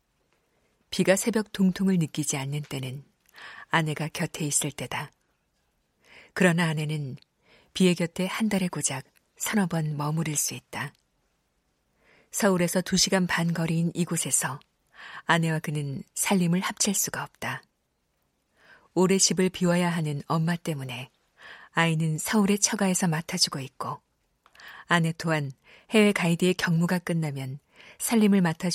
비가 새벽 동통을 느끼지 않는 때는 아내가 곁에 있을 때다. 그러나 아내는 비의 곁에 한 달에 고작 서너 번 머무를 수 있다. 서울에서 2시간 반 거리인 이곳에서 아내와 그는 살림을 합칠 수가 없다. 올해 집을 비워야 하는 엄마 때문에 아이는 서울의 처가에서 맡아주고 있고 아내 또한 해외 가이드의 경무가 끝나면 살림을 맡아주는